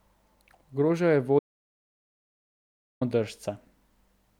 Ogrožal je vodjo, samodržca.